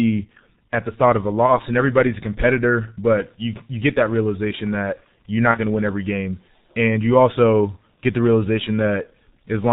be at the thought of a loss. And everybody's a competitor, but you, you get that realization that you're not going to win every game. And you also get the realization that – as